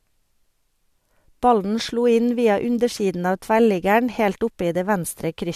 Ballen slo inn via undersiden av tverrliggeren helt oppe i det venstre